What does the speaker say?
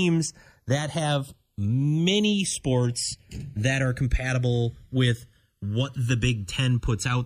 teams that have many sports that are compatible with what the Big 10 puts out